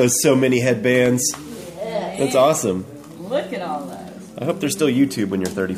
those so many headbands." Yeah. That's awesome. Look at all those. I hope there's still YouTube when you're